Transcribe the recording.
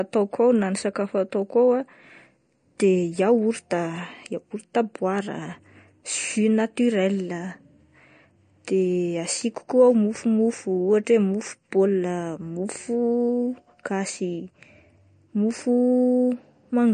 ataoko ao na ny sakafo ataoko ao ah de yaorta, yaorta aboara, jus naturel, asiko koa ao asiko mofomofo ohatra hoe mofo baolina, mofogasy, mofo